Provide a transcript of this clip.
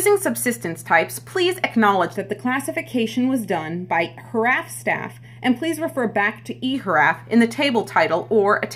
using subsistence types, please acknowledge that the classification was done by HRAF staff, and please refer back to eHRAF in the table title or a